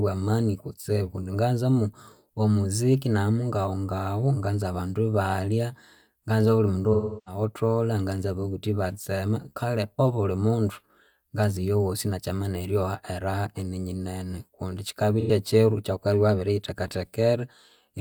bwamani kutsibu kundi nganzamu omuziki nabya mungahungahu nganza abandu ibalya, nganza abulimundu nahotholha, nganza ababuthi ibatsema, kale abulimundu nganza iyowosi inakyama neryowa eraha ininyinene kundi kyikabya kyekyiru kyawukabya wabiriyithekathekera